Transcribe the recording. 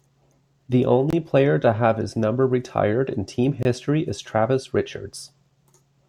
The only player to have his number retired in team history is Travis Richards.